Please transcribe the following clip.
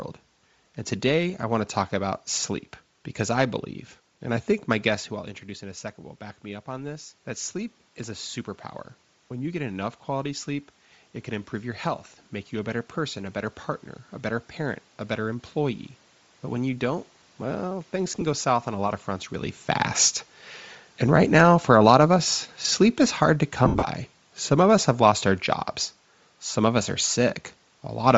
world. And today I want to talk about sleep because I believe, and I think my guest who I'll introduce in a second will back me up on this, that sleep is a superpower. When you get enough quality sleep, it can improve your health, make you a better person, a better partner, a better parent, a better employee. But when you don't, well, things can go south on a lot of fronts really fast. And right now, for a lot of us, sleep is hard to come by. Some of us have lost our jobs. Some of us are sick. A lot